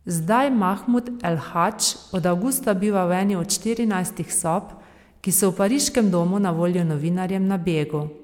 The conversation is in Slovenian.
Zdaj Mahmud El Hadž od avgusta biva v eni od štirinajstih sob, ki so v pariškem domu na voljo novinarjem na begu.